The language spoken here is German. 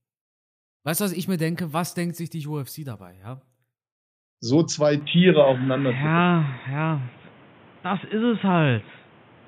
Weißt du, was ich mir denke? Was denkt sich die UFC dabei, ja? So zwei Tiere aufeinander ja, zu Ja, ja. Das ist es halt.